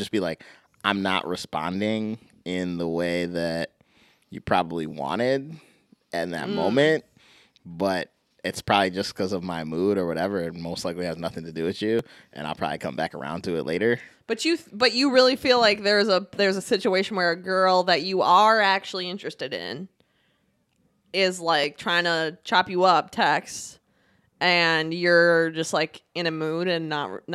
just be like, I'm not responding in the way that you probably wanted in that mm. moment, but it's probably just because of my mood or whatever. It most likely has nothing to do with you, and I'll probably come back around to it later. But you, but you really feel like there's a there's a situation where a girl that you are actually interested in is like trying to chop you up text, and you're just like in a mood and not